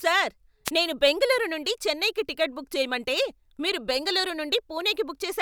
Sir! నేను బెంగుళూరు నుండి చెన్నైకి టికెట్ బుక్ చేయమంటే మీరు బెంగళూరు నుండి పూణేకి బుక్